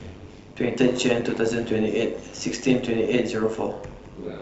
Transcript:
twenty ten Jan two thousand twenty eight sixteen twenty eight Zero four